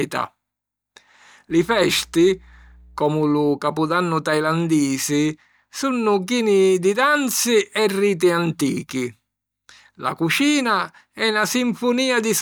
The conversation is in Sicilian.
Li festi, comu lu capudannu tailandisi, sunnu chini di danzi e riti antichi. La cucina è na sinfunìa di